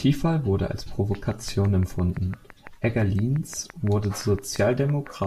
Motivwahl wurde als Provokation empfunden, Egger-Lienz wurden sozialdemokratische